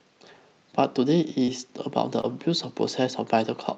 but today it's about the abuse of the process by the court